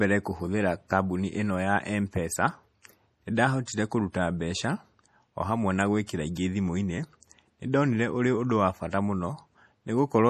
mbere kũhũthĩra kambunĩ ĩno ya M-Pesa, nĩ ndahotire kũruta mbeca, o hamwe na gwĩkĩra ingĩ thimũ-inĩ. Nĩ ndonire ũrĩ ũndũ wa bata mũno, nĩ gũkorwo